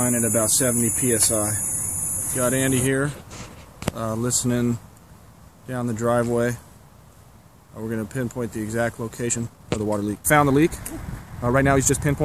line at about 70 psi. Got Andy here uh, listening down the driveway. Uh, we're going to pinpoint the exact location of the water leak. Found the leak. Uh, right now he's just pinpointing